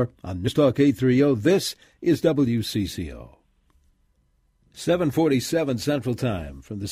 on News Talk 830. This is WCCO. 747 Central Time from the